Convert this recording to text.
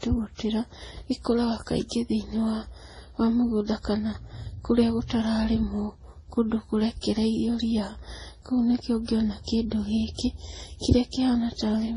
magĩtũgũtĩra, ikũraga kaingĩ thĩ-inĩ wa mũgũnda kana kũrĩa gũtararĩmwo, kũndũ kũrekereirio rĩa kũu nĩkuo ũngĩona kĩndũ gĩkĩ, kĩrĩa kĩhana tarĩ